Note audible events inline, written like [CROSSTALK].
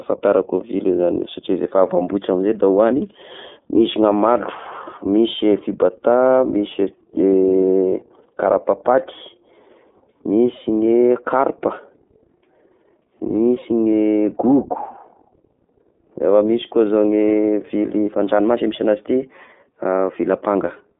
fahafantarako vily zany satria izy efa avy amboatra amizay da hoagny, misy ny amalo, misy a fibata, misy [HESITATION] karapapaky, misy ny karpa, misy ny gogo, eo ah misy koa zao gny vily fa an-dranomasy misy agnazy ity [HESITATION] vily apanga,